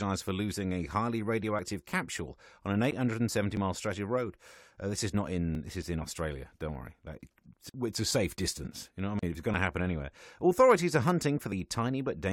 for losing a highly radioactive capsule on an 870 mile stretch of road. Uh, this is not in this is in Australia. Don't worry, like, it's, it's a safe distance. You know what I mean? It's going to happen anywhere. Authorities are hunting for the tiny but